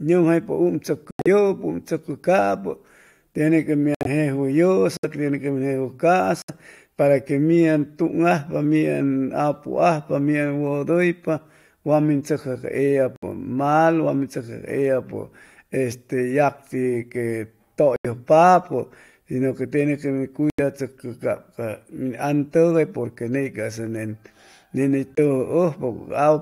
numjampa um tsucu yupu um tsucu capu tiene que mian tun' ajpa mian apuajpa mian wuduypa wamin tsucja ca ellapu mal wa min tsucja ellapu yacti que tujuypapu si nu que tiene que min cuydatsycu ca ca min an tugay porque ney casa nenitujuujpa ca